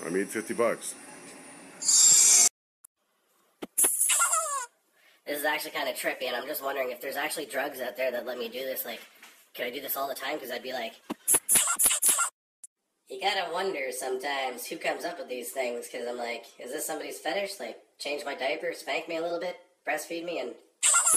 I made 50 bucks. this is actually kind of trippy, and I'm just wondering if there's actually drugs out there that let me do this. Like, can I do this all the time? Because I'd be like, you gotta wonder sometimes who comes up with these things. Because I'm like, is this somebody's fetish? Like, change my diaper, spank me a little bit, breastfeed me, and.